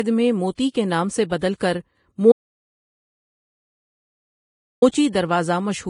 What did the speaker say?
میں موتی کے نام سے بدل کر موچی دروازہ مشہور